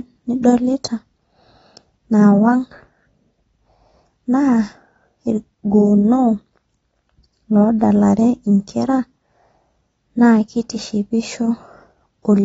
nidolta nawang na irgono odalalrw nkera na kitishipisho